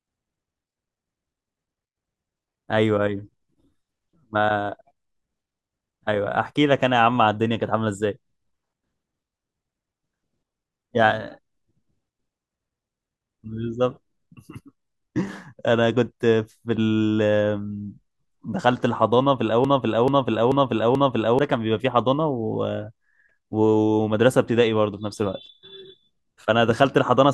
ايوه ايوه ما ايوه احكي لك انا يا عم على الدنيا كانت عامله ازاي يعني بالظبط انا كنت في ال دخلت الحضانه في الاول ده كان بيبقى فيه حضانه و... ومدرسه ابتدائي برضه في نفس الوقت فانا دخلت الحضانه